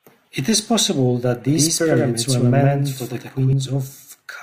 It is possible that these pyramids were meant for the Queens of